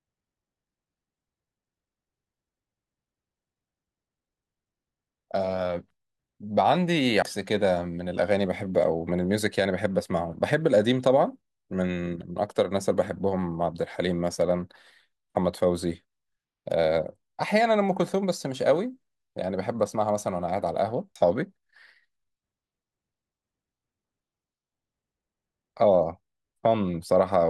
آه عندي ميكس كده من الأغاني بحب أو من الميوزك يعني بحب أسمعه بحب القديم طبعا من من أكتر الناس اللي بحبهم عبد الحليم مثلا محمد فوزي آه أحيانا أم كلثوم بس مش قوي يعني بحب أسمعها مثلا وأنا قاعد على القهوة أصحابي آه فن بصراحة